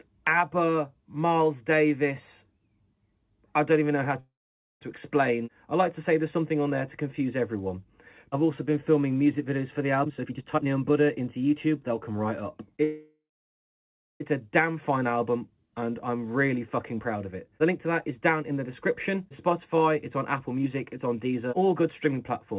ABBA, Miles Davis I don't even know how to explain. I like to say there's something on there to confuse everyone. I've also been filming music videos for the album, so if you just type Neon Buddha into YouTube, they'll come right up. It's a damn fine album, and I'm really fucking proud of it. The link to that is down in the description. Spotify, it's on Apple Music, it's on Deezer, all good streaming platforms.